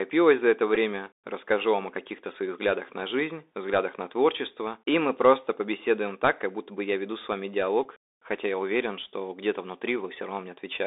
накопилось за это время, расскажу вам о каких-то своих взглядах на жизнь, взглядах на творчество, и мы просто побеседуем так, как будто бы я веду с вами диалог Хотя я уверен, что где-то внутри вы все равно мне